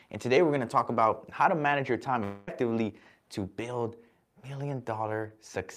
And today we're going to talk about how to manage your time effectively to build million dollar success